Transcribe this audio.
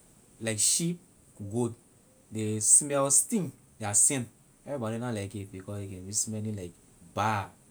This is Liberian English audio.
sheep goat they smell stink their scent everybody na like it because a can be smelling like bad